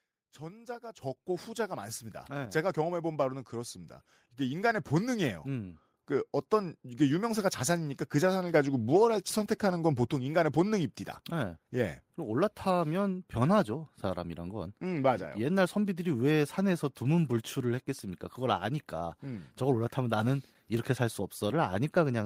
전자가 적고 후자가 많습니다. 네. 제가 경험해본 바로는 그렇습니다. 이게 인간의 본능이에요. 음. 그 어떤 이게 유명세가 자산이니까 그 자산을 가지고 무엇 할지 선택하는 건 보통 인간의 본능입니다. 네. 예. 올라타면 변하죠 사람이란 건. 음 맞아요. 옛날 선비들이 왜 산에서 두문불출을 했겠습니까? 그걸 아니까 음. 저걸 올라타면 나는 이렇게 살 수 없어를 아니까 그냥